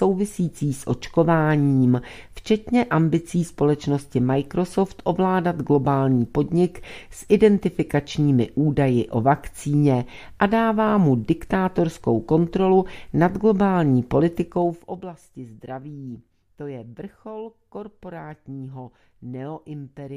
souvisící s očkováním, včetně ambicí společnosti Microsoft ovládat globální podnik s identifikačními údaji o vakcíně a dává mu diktátorskou kontrolu nad globální politikou v oblasti zdraví. To je vrchol korporátního neoimperialismu.